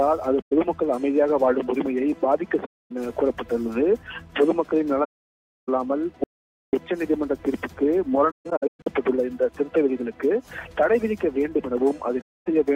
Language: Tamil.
அது பொதுமக்கள் அமைதியாக வாழும் உரிமையை பாதிக்க என கூறப்பட்டுள்ளது பொதுமக்களின் நலனை கொள்ளாமல் உச்ச நீதிமன்ற தீர்ப்புக்கு முரணாக அறிவிக்கப்பட்டுள்ள இந்த திருத்த விதிகளுக்கு தடை விதிக்க வேண்டும் எனவும் அதை செய்ய